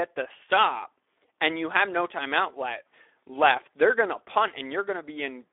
the stop and you have no timeout left, they're going to punt and you're going to be in